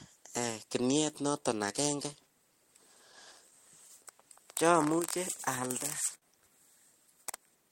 kinuet noton agenge cheimuche ayalda